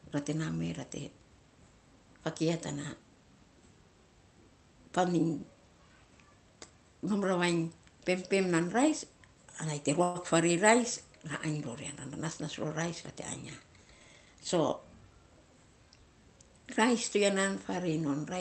ra te na me ra te fikei ya tana pan iny nom ravainy pempem nan rais ana ya te ruak farei rais ra ainy ror ta nasnas ror rais ra te ainy ya so rais toya nan farei non